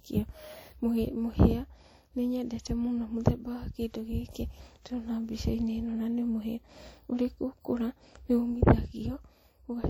nakĩo. Mũhĩa, nĩnyendete mũno mũthemba wa kĩndũ gĩkĩ ndĩrona mbica-inĩ ĩno na nĩ mũhĩa. Ũrĩ gũkũra, nĩũmithagio,